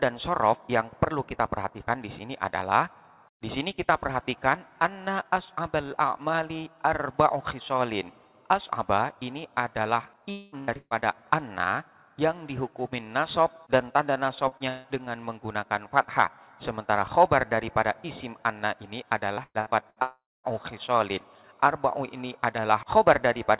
dan sorof yang perlu kita perhatikan di sini adalah di sini kita perhatikan anna as'abal a'mali arba'u khisalin. As'aba ini adalah daripada anna yang dihukumin nasob dan tanda nasobnya dengan menggunakan fathah. Sementara khobar daripada isim anna ini adalah lafat arba'u khisalin. Arba'u ini adalah khobar daripada